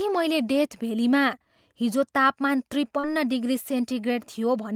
के मैले डेथ भेल्लीमा हिजो तापमान त्रिपन्न डिग्री सेन्टिग्रेड थियो भनी